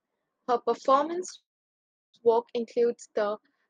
Her performance work includes the